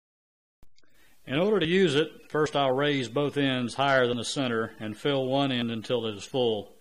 In order to use it, first I'll raise both ends higher than the center and fill one end until it is full.